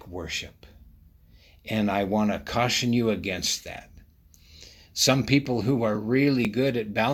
worship. And I want to caution you against that. Some people who are really good at